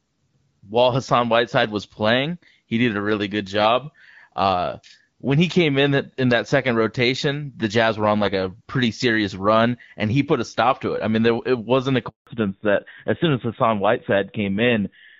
while Hassan Whiteside was playing, he did a really good job. Uh, when he came in that, in that second rotation, the Jazz were on like a pretty serious run, and he put a stop to it. I mean, there, it wasn't a coincidence that as soon as Hassan Whiteside came in,